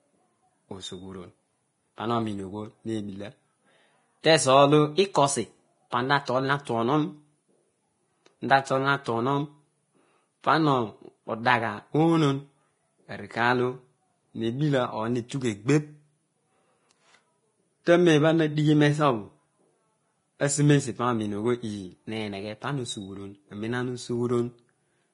oosughuroon pana onin oghol nebila kezolo ikosi pana tatolini atuonom oluta toluni atuouom pano odugha onon kalo nebila or ure dugh egbebh. tane nobho ana na dighi nezobho asinesi pana onini oghool iii neaeghe pana osughuron ibha na usughuron